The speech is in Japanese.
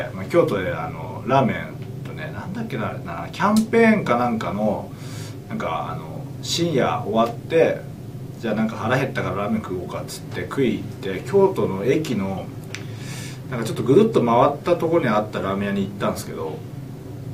まあ、京都であのラーメンとねなんだっけななキャンペーンかなんかのなんかあの深夜終わってじゃあなんか腹減ったからラーメン食おうかっつって食い行って京都の駅のなんかちょっとぐるっと回ったところにあったラーメン屋に行ったんですけど